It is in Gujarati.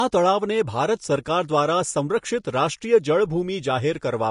આ તળાવને ભારત સરકાર દ્વારા સંરક્ષિત રાષ્ટ્રીય જળભૂમિ જાહેર કરવામાં